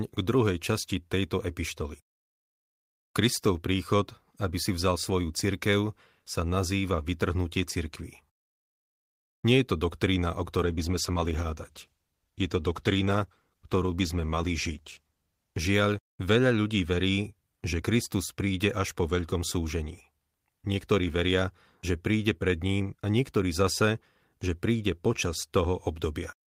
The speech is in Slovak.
k druhej časti tejto epištoly. Kristov príchod, aby si vzal svoju cirkev, sa nazýva vytrhnutie cirkvy. Nie je to doktrína, o ktorej by sme sa mali hádať. Je to doktrína, ktorú by sme mali žiť. Žiaľ, veľa ľudí verí, že Kristus príde až po veľkom súžení. Niektorí veria, že príde pred ním a niektorí zase, že príde počas toho obdobia.